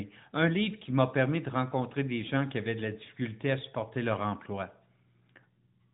Un livre qui m'a permis de rencontrer des gens qui avaient de la difficulté à supporter leur emploi.